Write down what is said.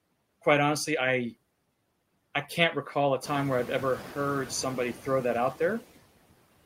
quite honestly, I I can't recall a time where I've ever heard somebody throw that out there.